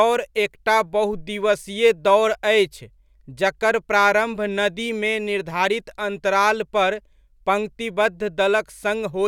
दौड़ एकटा बहु दिवसीय दौड़ अछि जकर प्रारम्भ नदीमे निर्धारित अन्तराल पर पंक्तिबद्ध दलक सङ्ग